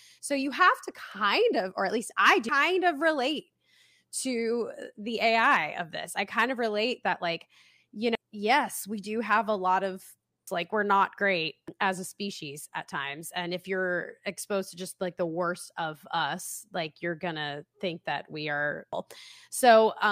So you have to kind of, or at least I do, kind of relate to uh, the AI of this. I kind of relate that, like, you yes, we do have a lot of like we're not great as a species at times and if you're exposed to just like the worst of us like you're gonna think that we are awful so um